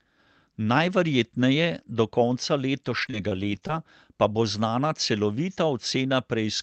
Najverjetneje do konca letošnjega leta pa bo znana celovita ocena